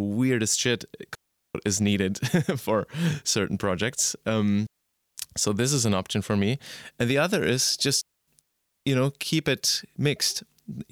weirdest shit, is needed for certain projects. Um, so this is an option for me. And the other is just, you know, keep it mixed. You